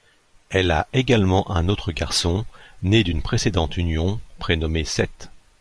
Elle a également un autre garçon, né d'une précédente union, prénommé Seth.